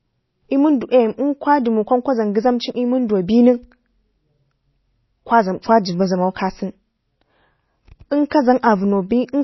i'munduwa in kwa dlam ngizamcin i'munduwa benin kwa dlam kwa jiba dlamo kasau in ka dlam